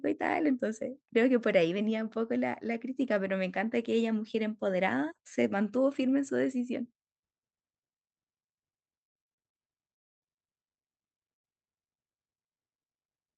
y tal. Entonces, creo que por ahí venía un poco la, la crítica, pero me encanta que ella, mujer empoderada, se mantuvo firme en su decisión.